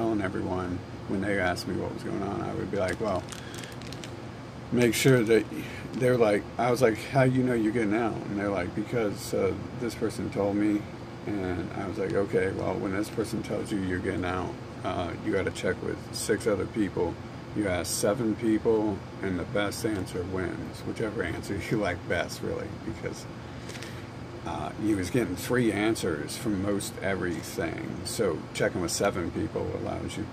telling everyone when they asked me what was going on, I would be like, well, make sure that they're like, I was like, how you know you're getting out? And they're like, because uh, this person told me. And I was like, okay, well, when this person tells you you're getting out, uh, you got to check with six other people. You ask seven people, and the best answer wins, whichever answer you like best, really, because uh, he was getting three answers from most everything. So checking with seven people allows you